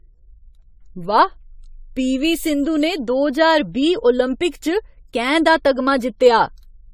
वाह्, P. V. Sindhu ने दो ज्हार बीह् ओलंपिक च कैंह् दा तगमा जित्तेआ।